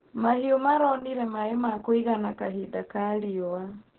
Mahiũ maronire maĩ ma kũigana kahinda ka riũa.